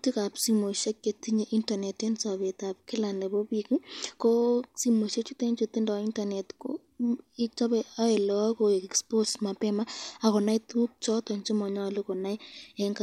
simoisyek chetinye internet ko ae lagok konai tukuk